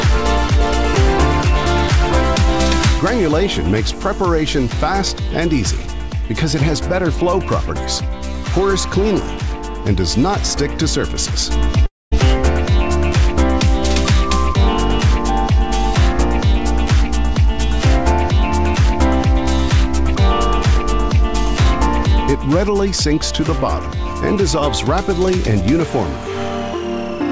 Granulation makes preparation fast and easy because it has better flow properties, pours cleanly, and does not stick to surfaces. readily sinks to the bottom and dissolves rapidly and uniformly.